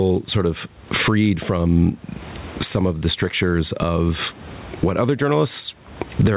sort of freed from some of the strictures of what other journalists their